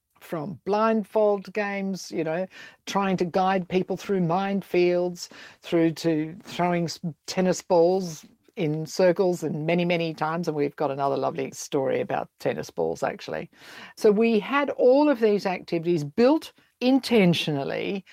from blindfold games, you know, trying to guide people through minefields, through to throwing tennis balls in circles and many, many times. And we've got another lovely story about tennis balls, actually. So we had all of these activities built intentionally